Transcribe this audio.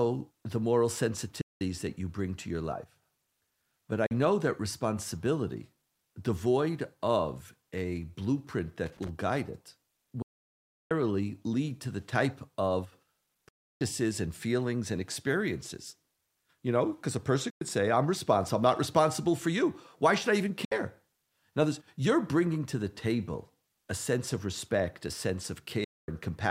know the moral sensitivities that you bring to your life. But I know that responsibility, devoid of a blueprint that will guide it, won't necessarily lead to the type of practices and feelings and experiences. You know, because a person could say, I'm responsible. I'm not responsible for you. Why should I even care? In other words, you're bringing to the table a sense of respect, a sense of care and compassion